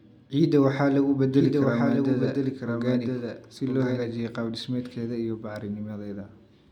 Ciidda waxa lagu beddeli karaa maadada organic si loo hagaajiyo qaab-dhismeedkeeda iyo bacrinnimadeeda.